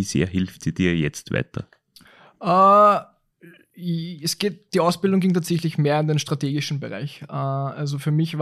sehr hilft sie dir jetzt weiter? Äh, es geht, die Ausbildung ging tatsächlich mehr in den strategischen Bereich. Äh, also für mich